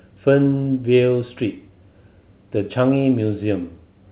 Fernvale Street The Changi Museum